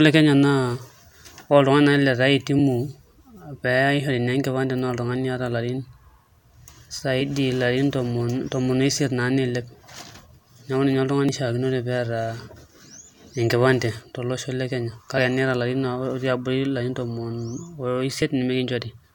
lekenya na ore oltungani nataa itumu peishori enkipande na oltungani oota larin saidi larin tomon oirmsiet nilep neakubninye oltungani oishaakinore peeta enkipande tolosho le Kenya kake teniata otii abori larin tomon oisiet nemimekinchori